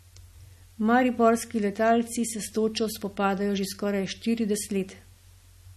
Mariborski letalci se s točo spopadajo že skoraj štirideset let.